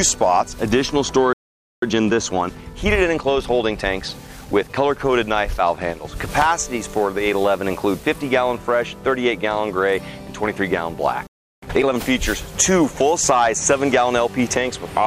spots, additional storage in this one, heated and enclosed holding tanks, with color-coded knife valve handles. Capacities for the 811 include 50-gallon fresh, 38-gallon gray, and 23-gallon black. The 811 features two full-size 7-gallon LP tanks with